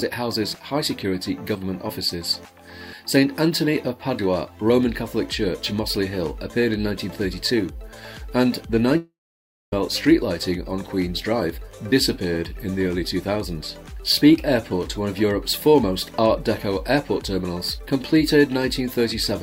it houses high security government offices. St Anthony of Padua, Roman Catholic Church in Mossley Hill, appeared in 1932, and the 1930s style street lighting on Queen's Drive disappeared in the early 2000s. Speke Airport, one of Europe's foremost Art Deco airport terminals, completed 1937,